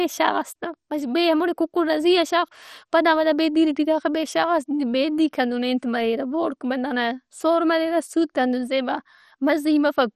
شاغاس تہ۔ بے ہموڑے کُکڑ نا زیاشاغ۔ پدا ولدا بیدیر ئٹی داخہ بے شاغاس بیدیرک ہندن انت مریرہ بوڑک بندغ نا سور مریرہ۔ سُوک ہندن زیبا مزہی مفک۔